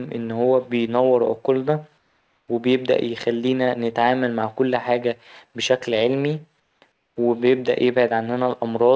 إن هو بينور عقولنا وبيبدأ يخلينا نتعامل مع كل حاجة بشكل علمي وبيبدأ يبعد عننا الأمراض